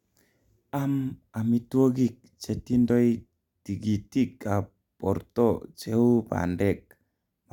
am amitwogik chetindoi tigitik ap porto cheu pandeek,